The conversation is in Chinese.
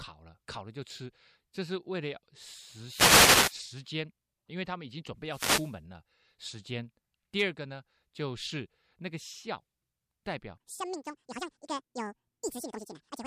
烤了，烤了就吃。这是为了时效时间，因为他们已经准备要出门了时间。第二个呢，就是那个笑，代表生命中有好像一个有抑制性的东西进来，而且